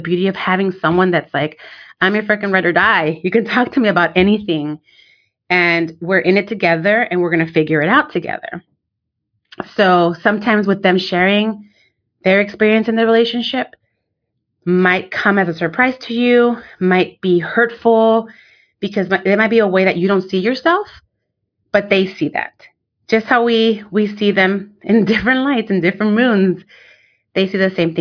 beauty of having someone that's like i'm your freaking red or die you can talk to me about anything and we're in it together and we're going to figure it out together so sometimes with them sharing their experience in the relationship might come as a surprise to you, might be hurtful, because there might be a way that you don't see yourself, but they see that. Just how we we see them in different lights and different moons, they see the same thing